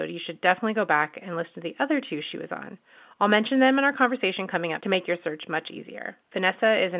you should definitely go back and listen to the other two she was on. I'll mention them in our conversation coming up to make your search much easier. Vanessa is an